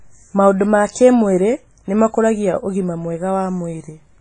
Maũndũ ma kĩĩmwĩrĩ nĩ makũragia ũgima mwega wa mwĩrĩ.